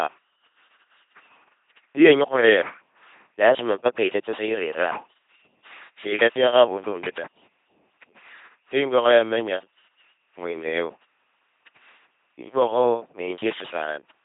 ha, niyenya khurera lasima mpaka ilatsya tsa irere aho. Shilatsyakho avundu undi ta kho ingokho yamanya mweneyo. Ingokho ne injesi sana.